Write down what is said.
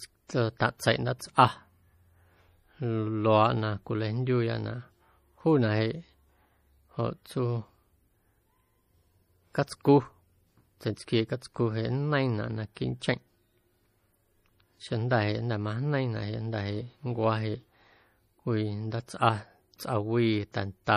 taⁿꞌtseiꞌ ndaatsꞌa luaaꞌ na cwilajndyuuyânaꞌ juunaꞌ jeꞌ joꞌ tsuu catscu tseiꞌntsquieeꞌ catscu jeꞌ nneiiⁿnaꞌ naquiiꞌ ncheⁿꞌ xeⁿjnda̱ jeꞌ jnda̱ majneiiⁿnaꞌ jeꞌ jnda̱ jeꞌ nncwa jeꞌ cwii ndaatsꞌa tsꞌawii tanda,